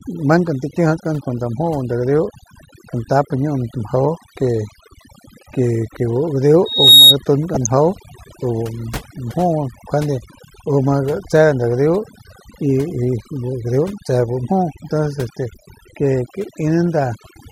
mankan takijidkan kun nda mjuu nda gadeu kantap ñuunt mjau ke ke bu gadeu u ma gatnkan mjau bu mjuu njuande u ma gatse nda gadeu y y y bu gadeu ntse bu mjuu entonces ke kainan